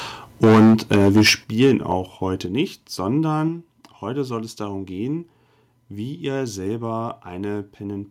und äh, wir spielen auch heute nicht, sondern heute soll es darum gehen, wie ihr selber eine Pen and